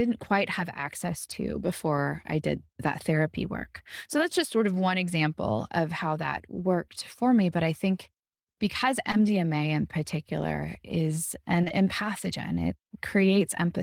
didn't quite have access to before I did that therapy work. So that's just sort of one example of how that worked for me. But I think because MDMA in particular is an empathogen, it creates